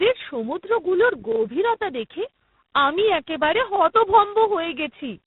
সমুদ্রগুলোর গভীরতা দেখে আমি একেবারে হতভম্ব হয়ে গেছি!